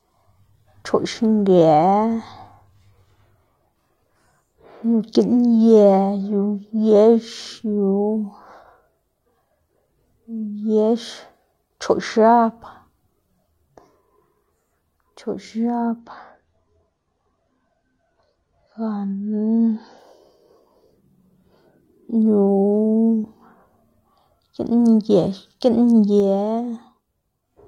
pchoꞌx nge, giꞌnye yu yex yu yex, pchoꞌx̱ab pchoꞌx̱ab gana yu giꞌnye, giꞌn nge.